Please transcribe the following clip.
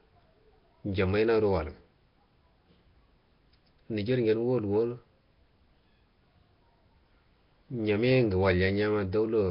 njamaina gədo wala ngiergen waluwarə njamangə walyangiya daula